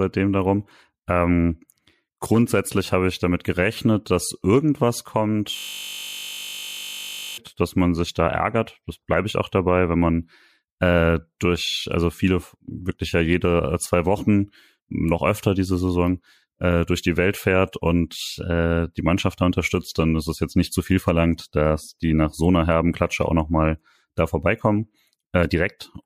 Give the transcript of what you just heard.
seitdem darum. Ähm, grundsätzlich habe ich damit gerechnet, dass irgendwas kommt dass man sich da ärgert. Das bleibe ich auch dabei, wenn man äh, durch, also viele, wirklich ja jede äh, zwei Wochen, noch öfter diese Saison, äh, durch die Welt fährt und äh, die Mannschaft da unterstützt, dann ist es jetzt nicht zu viel verlangt, dass die nach so einer herben Klatsche auch nochmal da vorbeikommen, äh, direkt.